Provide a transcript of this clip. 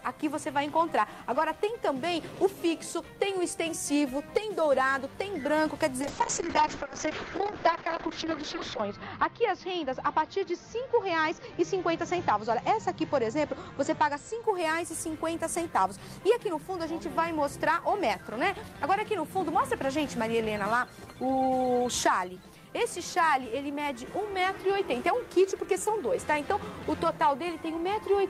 Aqui você vai encontrar. Agora, tem também o fixo, tem o extensivo, tem dourado, tem branco, quer dizer, facilidade para você montar aquela cortina dos seus sonhos. Aqui as rendas a partir de R$ 5,50. Olha, essa aqui, por exemplo, você paga R$ 5,50. E aqui no fundo a gente vai mostrar o metro, né? Agora aqui no fundo, mostra pra gente, Maria Helena, lá, o chale. Esse chale, ele mede 1,80m. É um kit, porque são dois, tá? Então, o total dele tem 1,80m